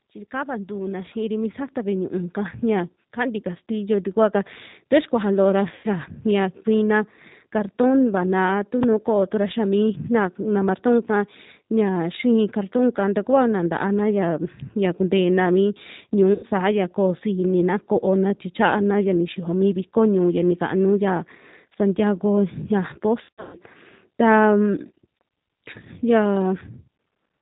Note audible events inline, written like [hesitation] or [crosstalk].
chi kava ntuuna xiiri mi sata ve'e ñu'úka ya kanti castillo tikua'ka, ta xikuaja loo ra xia ñia kuina carton'va naa a tu nu ko'otu ra xia mii na martonka ñia xi'i cartun'ka takuvana ntaana yia ya kuenteena mi ñu'u saa ya koo siji inina ko'ona chichaana ya nixiyo mi viko ñu'u ya nikanu ya santiago ya postol tam yaa. [hesitation]